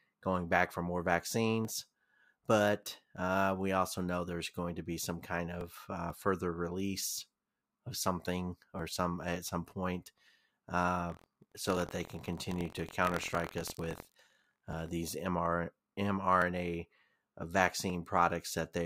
going back for more vaccines. But uh, we also know there's going to be some kind of uh, further release of something or some at some point uh, so that they can continue to counterstrike us with uh, these MR, mRNA uh, vaccine products that